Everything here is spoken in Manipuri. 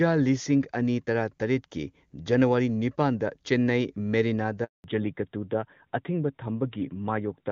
ꯂꯤꯁꯤꯡ ꯑꯅꯤ ꯇꯔꯥ ꯇꯔꯦꯠꯀꯤ ꯖꯅꯨꯋꯥꯔꯤ ꯅꯤꯄꯥꯟꯗ ꯆꯦꯟꯅꯥꯏ ꯃꯦꯔꯤꯅꯥꯗ ꯖꯂꯤꯀꯠꯇꯨꯗ ꯑꯊꯤꯡꯕ ꯊꯝꯕꯒꯤ ꯃꯥꯌꯣꯛꯇ